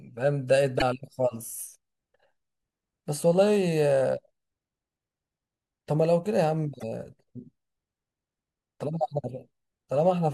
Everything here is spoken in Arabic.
فاهم ضاقت بقى عليك خالص بس والله آه، طب ما لو كده يا عم آه، طالما احنا طالما احنا